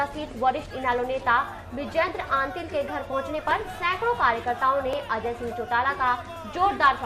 स्थित वरिष्ठ इनालो नेता विजेंद्र आंतिल के घर पहुंचने पर सैकड़ों कार्यकर्ताओं ने अजय सिंह चौटाला का जोरदार